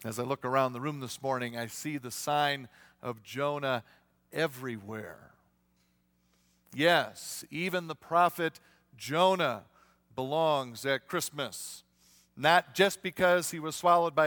As I look around the room this morning, I see the sign of Jonah everywhere. Yes, even the prophet Jonah belongs at Christmas, not just because he was swallowed by